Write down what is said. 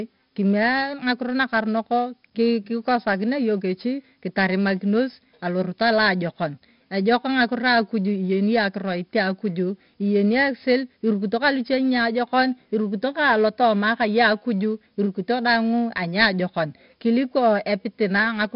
kimee ng’akiro, kikosakinia yong kechi kiterimakinos alorot aloajokon, ejok ng’akiro akuj iyeni yong akiroiti akuju, iyeni ekisil, irukito kaluche niajokon, irukito alotoma akai akuj kirukito daang’o aniajokon, kiliko epitina, ng’akiro